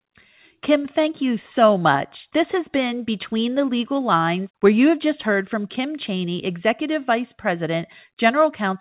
Kim, thank you so much. This has been Between the Legal Lines, where you have just heard from Kim Chainey, Executive Vice President, General Counsel,